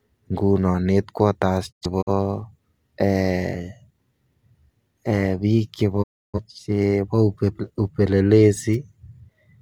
ngunon headquarters chebo ee biik chebo ubelelezi